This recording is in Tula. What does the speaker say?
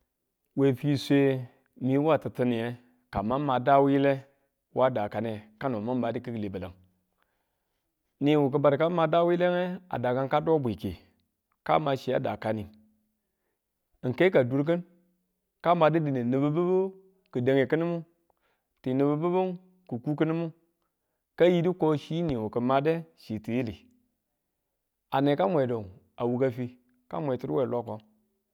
We fiswe, ni wa ti̱ttiniye ka ma ma daa wuyile wa dakane kano ma madu ki̱ki wale baleng, niyu kibandu ka ma da wuyile a daka ka do bwithiyu, ka ma chiya dakane, n ke ka durkin ka madu dine nibibu ki dange kinimu, ti nibubu dange kinimu i nibubu, kikuu kinimu ka yidu ko chi ni ki̱ made chi tiyili ane ka mwedu a wuka fi ka mwe tidu we loko